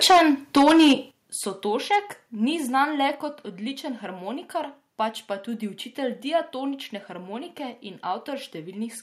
Krčan Toni Sotošek ni znan le kot odličen harmonikar, pač pa tudi učitelj diatonične harmonike in avtor številnih